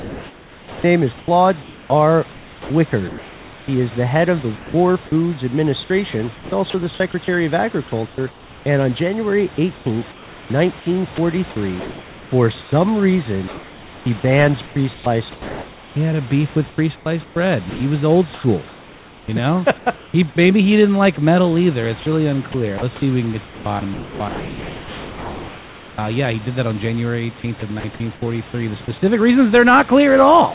it. His name is Claude R. Wickard. He is the head of the War Foods Administration. He's also the Secretary of Agriculture. And on January 18th, 1943, for some reason, he bans pre sliced bread. He had a beef with pre sliced bread. He was old school. You know, he maybe he didn't like metal either. It's really unclear. Let's see if we can get to the bottom of why he had such a problem. Uh, yeah, he did that on January 18th of 1943. The specific reasons they're not clear at all.